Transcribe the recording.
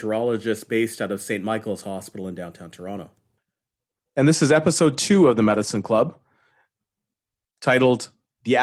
gastroenterologist based out of St. Michael's Hospital in downtown Toronto. And this is episode two of The Medicine Club, titled The